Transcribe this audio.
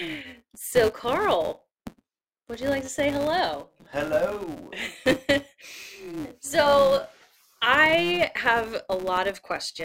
so, Carl, would you like to say hello? Hello. so, I have a lot of